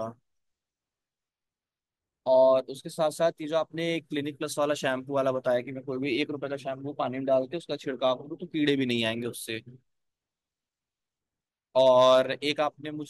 और उसके साथ साथ ये जो आपने क्लिनिक प्लस वाला शैम्पू वाला बताया कि मैं कोई भी एक रुपए का शैम्पू पानी में डाल के उसका छिड़काव करूँ तो कीड़े भी नहीं आएंगे उससे और एक आपने मुझे